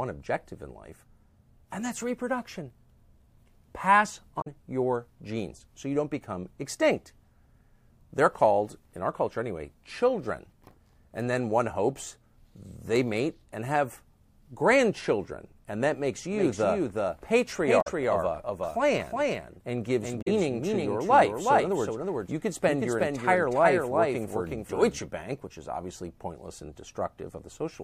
objective in life, and that's reproduction. Pass on your genes so you don't become extinct. They're called, in our culture anyway, children and then one hopes they mate and have grandchildren. And that makes you the patriarch of a clan and gives meaning to your life. So, in other words, you could spend your entire life working for Deutsche Bank, which is obviously pointless and destructive of the social